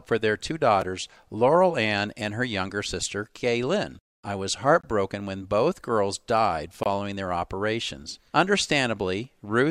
for their two daughters, Laurel Ann and her younger sister, Gay Lynn. I was heartbroken when both girls died following their operations. Understandably, Ruth